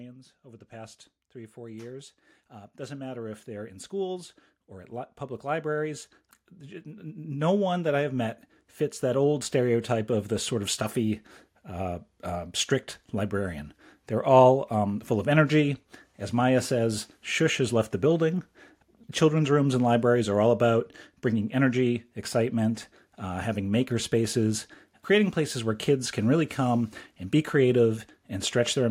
over the past three or four years, uh, doesn't matter if they're in schools or at li- public libraries, no one that I have met fits that old stereotype of the sort of stuffy, uh, uh, strict librarian. They're all um, full of energy. As Maya says, Shush has left the building. Children's rooms and libraries are all about bringing energy, excitement, uh, having maker spaces, creating places where kids can really come and be creative and stretch their